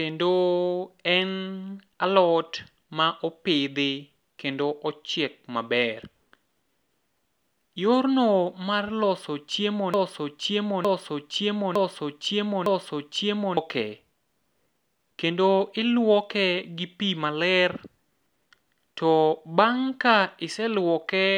kendo en alot ma opidhi kendo ochiek maber. Yorno mar loso chiemoni ilwoke, kendo ilwoke gi pi maler to bang' ka iselwoke